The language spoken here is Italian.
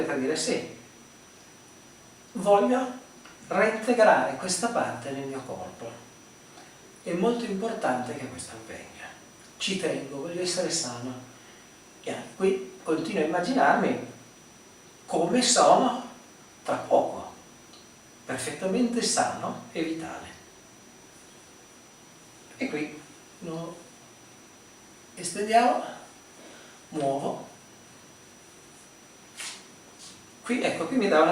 per dire sì voglio reintegrare questa parte nel mio corpo è molto importante che questo avvenga ci tengo, voglio essere sano e qui continuo a immaginarmi come sono tra poco, perfettamente sano e vitale. E qui lo estendiamo, muovo. Qui, ecco, qui mi dà una